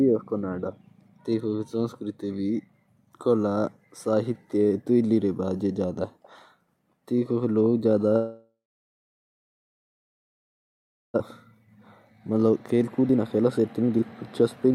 में भी साहित्य और खेल के प्रति वह जादा है। वह खेल कूद नहीं खेलते जादा और सफ सफाई